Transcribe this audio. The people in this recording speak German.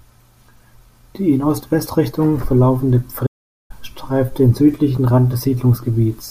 Die in Ost-West-Richtung verlaufende Pfrimm streift den südlichen Rand des Siedlungsgebiets.